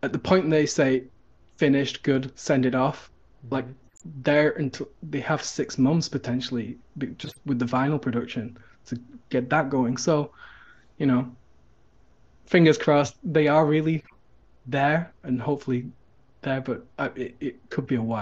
at the point they say finished, good, send it off, mm-hmm. like until they have six months potentially just with the vinyl production to get that going. So, you know, fingers crossed they are really there and hopefully there, but I, it, it could be a while